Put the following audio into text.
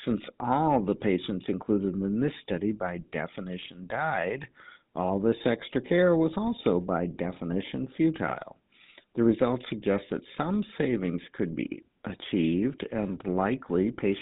Since all the patients included in this study by definition died, all this extra care was also by definition futile. The results suggest that some savings could be achieved, and likely patient